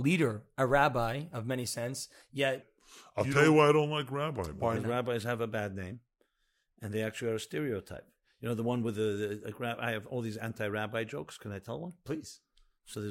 leader, a rabbi of many sense. Yet I'll you tell you why I don't like rabbi. Because not? rabbis have a bad name, and they actually are a stereotype. You know the one with the, the I have all these anti-rabbi jokes. Can I tell one? Please. So